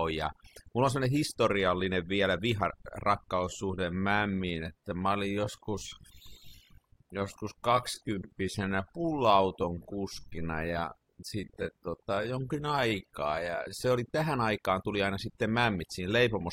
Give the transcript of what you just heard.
on. Ja mulla on semmoinen historiallinen vielä viha rakkaussuhde mämmiin, että mä olin joskus, joskus kaksikymppisenä pullauton kuskina ja sitten tota, jonkin aikaa. Ja se oli tähän aikaan, tuli aina sitten mämmit. Siinä leipomossa